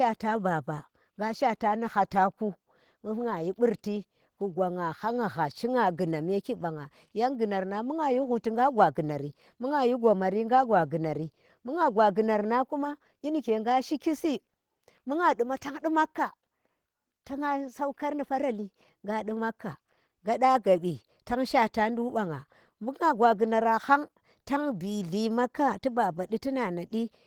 shaata baba nga shaa ta ni hlataku bu gyanyi bu rti ku gwanga hauga hha shinga ngunar me kib banga, yan, gunar nang bu gha shi huti nga gwa guna ri, bi ngyai gomar nga gwa guna ri bu nga gwa guna nan kuma gyi nike nga shiki si, bu nga du ma tang ndi macca ta nguyi saukan ni faralli, ngandi macca nya da gabi tan shaata nduk bangabu nga gwa gunara hang tang bihli macca tu baba di tu nana di